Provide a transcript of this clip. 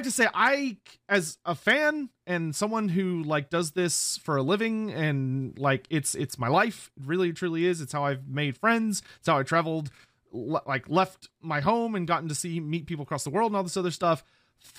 just say i as a fan and someone who like does this for a living and like it's it's my life it really truly is it's how i've made friends it's how i traveled le- like left my home and gotten to see meet people across the world and all this other stuff